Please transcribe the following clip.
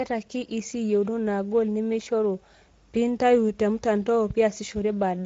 Keeta KEC iyeunot naagol, nemeishoru piintayu temtandao piiasishore badaae